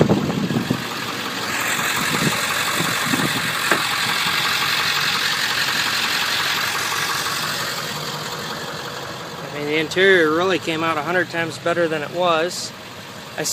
I mean, the interior really came out 100 times better than it was. I